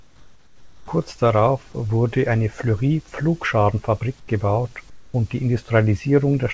Kurz darauf wurde eine Fleury-Pflugscharenfabrik gebaut und die Industrialisierung der